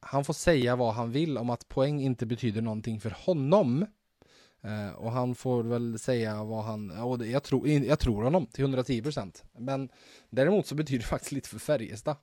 han får säga vad han vill om att poäng inte betyder någonting för honom. Eh, och han får väl säga vad han, och jag, tror, jag tror honom till 110%. procent. Men däremot så betyder det faktiskt lite för Färjestad.